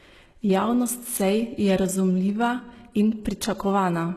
Javnost sej je razumljiva in pričakovana.